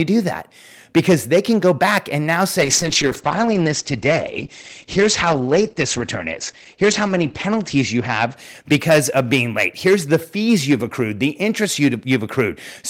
you do that because they can go back and now say, since you're filing this today, here's how late this return is. Here's how many penalties you have because of being late. Here's the fees you've accrued, the interest you've accrued. So,